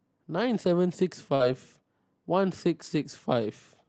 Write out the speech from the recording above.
nine seven six five one six six five